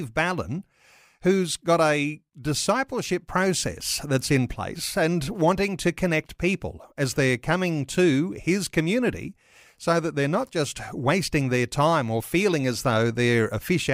Ballin, who's got a discipleship process that's in place and wanting to connect people as they're coming to his community so that they're not just wasting their time or feeling as though they're a fish